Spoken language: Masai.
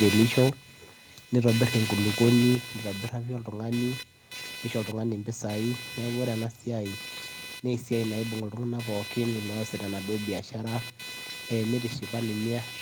loiremisho, nitobir enkulukoni, nitobir afya oltung'ani, nisho oltung'ani mpisai. Neeku ore ena siai nee siai naibung' iltung'anak pookin loosita enaduo biashara e mitishipa ninye ashu